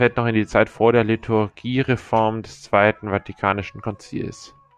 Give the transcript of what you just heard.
fällt noch in die Zeit vor der Liturgiereform des Zweiten Vatikanischen Konzils.